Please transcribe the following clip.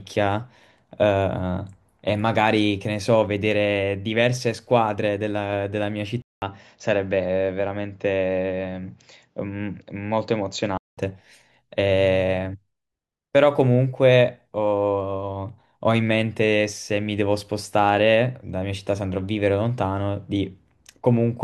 nicchia. eh, e magari, che ne so, vedere diverse squadre della, della mia città sarebbe eh, veramente mm, molto emozionante. Eh, però comunque ho, ho in mente, se mi devo spostare dalla mia città, se andrò a vivere lontano, di comunque